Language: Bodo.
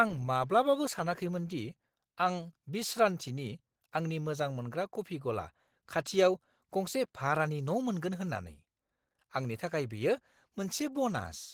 आं माब्लाबाबो सानाखैमोन दि आं विश्रानथिनि (आंनि मोजां मोनग्रा कफि गला) खाथियाव गंसे भारानि न' मोनगोन होन्नानै। आंनि थाखाय बेयो मोनसे ब'नास!